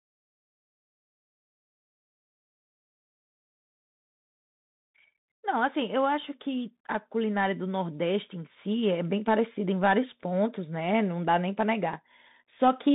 Não, assim, eu acho que a culinária do Nordeste em si é bem parecida em vários pontos, né? Não dá nem pra negar. Só que